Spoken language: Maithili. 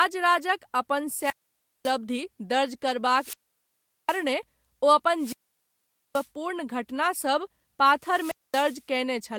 राजराजक अपन उपलब्धि दर्ज करबाक कारणेँ, ओ अपन महत्वपूर्ण घटनासभ पाथरमे कयने